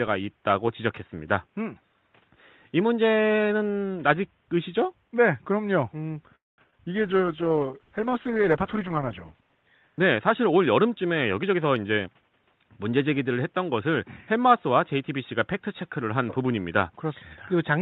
있다고 지적했습니다. 음. 이 문제는 아직 의시죠? 네, 그럼요. 음, 이게 저, 저, 헬머스의 레파토리 중 하나죠. 네, 사실 올 여름쯤에 여기저기서 이제 문제 제기들을 했던 것을 헬마스와 JTBC가 팩트 체크를 한 부분입니다. 그렇습니다. 그리고 작년